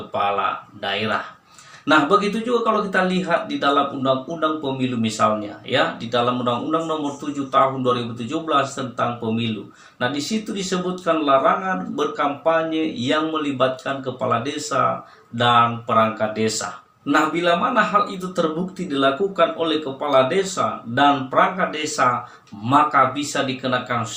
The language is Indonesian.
kepala daerah. Nah, begitu juga kalau kita lihat di dalam undang-undang pemilu misalnya, ya, di dalam undang-undang nomor 7 tahun 2017 tentang pemilu. Nah, di situ disebutkan larangan berkampanye yang melibatkan kepala desa dan perangkat desa. Nah, bila mana hal itu terbukti dilakukan oleh kepala desa dan perangkat desa, maka bisa dikenakan